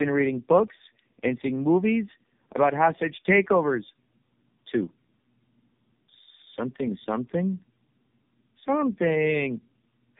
been reading books and seeing movies about hostage takeovers two. Something, something? Something.